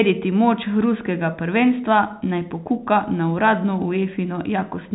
preveriti moč ruskega prvenstva, naj pokuka na uradno Uefino jakostno